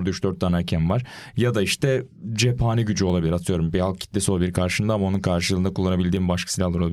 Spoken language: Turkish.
Orada 3-4 tane hakem var. Ya da işte cephane gücü olabilir. Atıyorum bir halk kitlesi olabilir karşında ama onun karşılığında kullanabildiğim başka silahlar olabilir